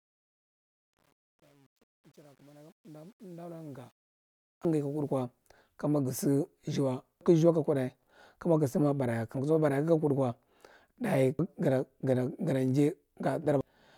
daye daye chira kuma umda lagar kaku kan gusi zuwa kakudko kama gusimo bare yaku magu zuba bare yakku ka kuɗke ga ge gatadaye ga thar